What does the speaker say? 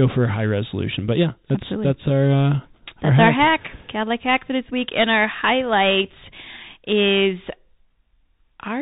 go for a high resolution but yeah that's Absolutely. that's our uh, that's our hack. our hack Catholic hack for this week and our highlights is our